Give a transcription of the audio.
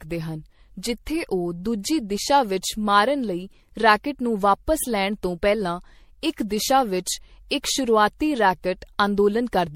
ਹਨ, ਜਿੱਥੇ ਉਹ ਦੂਜੀ ਦਿਸ਼ਾ ਵਿੱਚ ਮਾਰਨ ਲਈ ਰੈਕੇਟ ਨੂੰ ਵਾਪਸ ਲੈਣ ਤੋਂ ਪਹਿਲਾਂ ਇੱਕ ਦਿਸ਼ਾ ਵਿੱਚ ਇੱਕ ਸ਼ੁਰੂਆਤੀ ਰੈਕੇਟ ਅੰਦੋਲਨ ਕਰਦੇ